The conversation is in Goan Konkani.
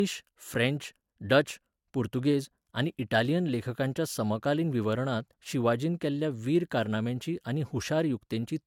इंग्लीश, फ्रेंच, डच, पुर्तुगेज आनी इटालियन लेखकांच्या समकालीन विवरणांत शिवाजीन केल्ल्या वीर कारनाम्यांची आनी हुशार युक्तेंची